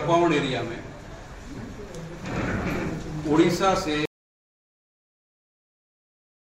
करपाउंड area में उड़ीसा से